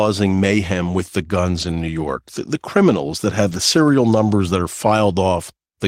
causing mayhem with the guns in New York, the, the, criminals that have the serial numbers that are filed off the